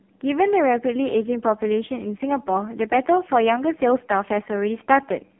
given the rapidly ageing population in Singapore the battle for younger sales staff has already started